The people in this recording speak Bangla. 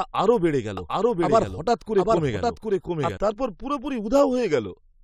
আরও বেড়ে গেল, আবার হঠাৎ করে কমে গেল, আর তারপর পুরোপুরি উধাও হয়ে গেল।